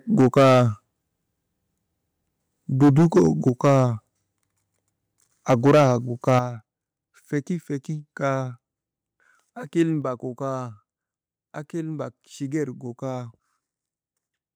irik waagu tii kaa kuchik tiiteeti, tigu kaa kuchik tiiteeti, tii kuchik taa waŋ jaa n̰eetiŋ, karigu tii kaa jaa